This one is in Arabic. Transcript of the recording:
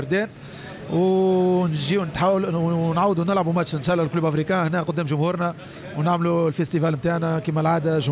بقردان ونجيو نتحاول ونعاودوا نلعبوا ماتش ان شاء الله الكلوب افريكان هنا قدام جمهورنا ونعملوا الفيستيفال نتاعنا كما العاده